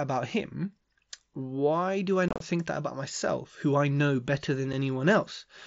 about him, why do I not think that about myself, who I know better than anyone else,